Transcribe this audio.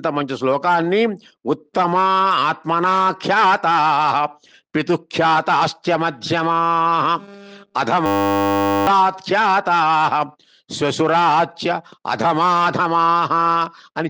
మంచి శ్లోకాన్ని ఉత్తమ ఆత్మనాఖ్యాత పితుఖ్యాత మధ్యమా अधमा मातुलाख्याता శ్వశురాచ్య అధమాధమాహ అని